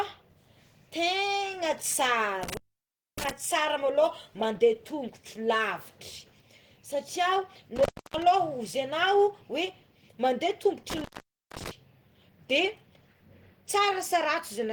tegna tsara tsara maloha mandé tongotro lavitry satria ny taloha ozy egnao oe mande tongotro de tsara sa ratsy ozy egnao